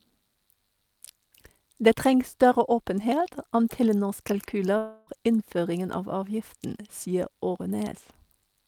- Det trengs større åpenhet om Telenors kalkyler innføringen av avgiften, sier Aarønæs.